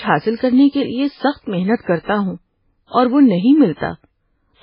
حاصل کرنے کے لیے سخت محنت کرتا ہوں اور وہ نہیں ملتا